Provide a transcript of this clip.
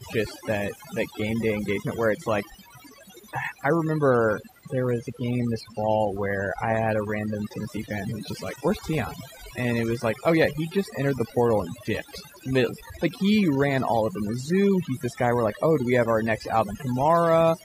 just that that game day engagement where it's like I remember there was a game this fall where I had a random Tennessee fan who was just like, "Where's Tion?" and it was like, oh yeah, he just entered the portal and dipped. Was, like he ran all over Mizzou. He's this guy. We're like, oh, do we have our next Alvin Kamara?